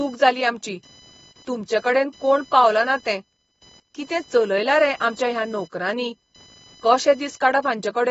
चूक जाली आमची, तुमचेकडेन कोण पावलो ना तें. कितें चलयलां रे आमच्या ह्या नोकरांनी. कशे दीस काडप हांचेकडेन?